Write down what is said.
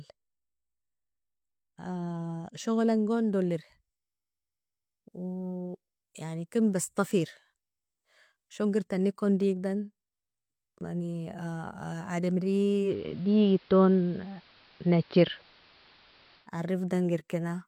shogolngon dolier yani ken bastafer shongertanikon digdan mani adamri digidton najer aarifdanger kena